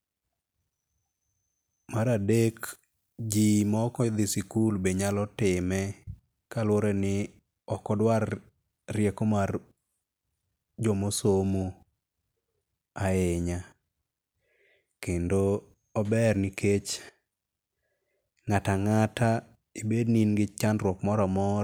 Mar adek jii maok odhi sikul be nyalo time kaluore ni ok odwar rieko mar jomo somo ahinya. Kendo ober nikech ngato angata ibedni in gi chandruok moro amora